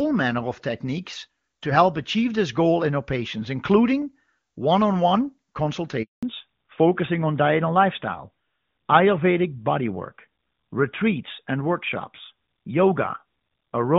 manner of techniques to help achieve this goal in her patients, including one on one consultations, focusing on diet and lifestyle, Ayurvedic bodywork, retreats and workshops, yoga,